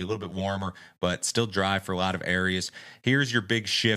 a little bit warmer, but still dry for a lot of areas. Here's your big shift